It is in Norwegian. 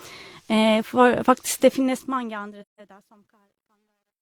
For faktisk det finnes mange andre steder som kar kan være